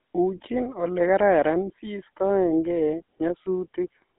Ujii olekararan siistoekei nyasutik